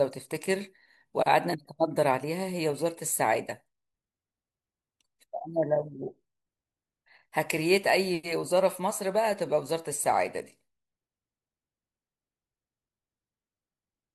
لو تفتكر وقعدنا نتحضر عليها هي وزاره السعاده انا هكرييت اي وزاره في مصر بقى تبقى وزاره السعاده دي